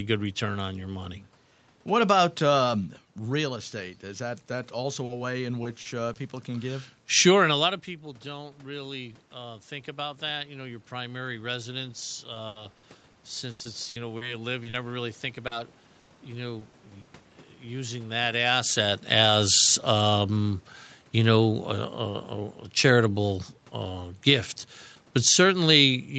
good return on your money. What about um, real estate? Is that that also a way in which uh, people can give? Sure, and a lot of people don't really uh, think about that. You know, your primary residence, uh, since it's you know where you live, you never really think about you know using that asset as um, you know a, a, a charitable uh, gift. But certainly, you know,